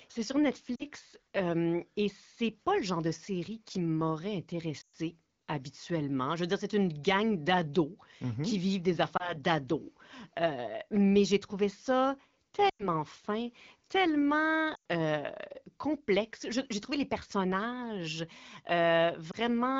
C'est sur Netflix euh, et c'est pas le genre de série qui m'aurait intéressé habituellement. Je veux dire, c'est une gang d'ados mm-hmm. qui vivent des affaires d'ados. Euh, mais j'ai trouvé ça tellement fin, tellement euh, complexe. J'ai trouvé les personnages euh, vraiment